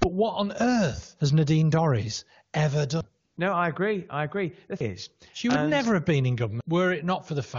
But what on earth has Nadine Dorries ever done? No, I agree. I agree. The thing is, she would um, never have been in government were it not for the